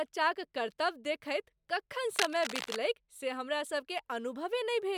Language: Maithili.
बच्चाक करतब देखैत कखन समय बितलैक से हमरासभकेँ अनुभवे नहि